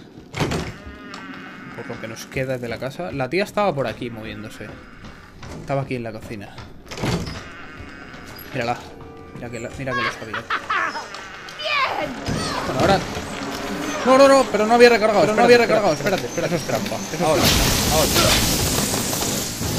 Por lo que nos queda de la casa La tía estaba por aquí moviéndose Estaba aquí en la cocina Mírala Mira que, mira que lo Bueno, ahora... No, no, no, pero no había recargado Espérate, espérate, espérate Eso es trampa, ahora